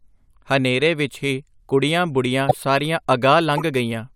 ਹਨੇਰੇ ਵਿੱਚ ਹੀ ਕੁੜੀਆਂ ਬੁੜ੍ਹੀਆਂ ਸਾਰੀਆਂ ਅਗਾਂਹ ਲੰਘ ਗਈਆਂ.